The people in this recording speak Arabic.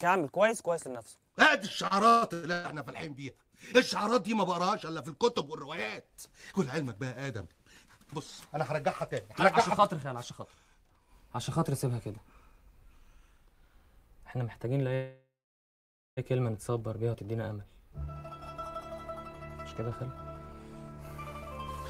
يا عم كويس كويس لنفسك هات الشعارات اللي احنا فالحين بيها الشعارات دي ما بقراهاش الا في الكتب والروايات كل علمك بقى ادم بص انا هرجعها تاني هرجعها عشان خاطر خيال عشان خاطر عشان خاطر سيبها كده احنا محتاجين لاي كلمه نتصبر بيها وتدينا امل مش كده خال